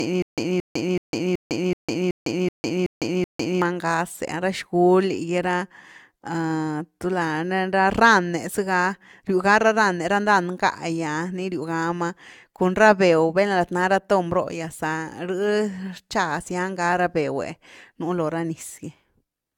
many gaz’e ah, ra xguly’gy ra tulá, ne ra ran’e zëga, ryw ga ra ran’e ra ran ngá’gy ah, ní ryw gama, cun ra bew vel lat na ra tom róhgyas ah rh rcha zian ga ra bew’w nu lo ra niz gy.